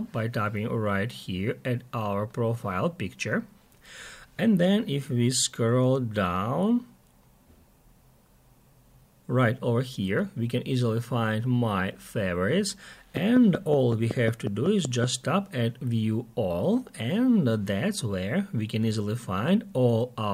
by tapping right here at our profile picture. And then if we scroll down right over here we can easily find my favorites and all we have to do is just tap at view all and that's where we can easily find all